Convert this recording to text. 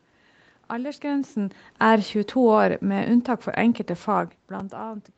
Aldersgrensen er 22 år, med unntak for enkelte fag, blant annet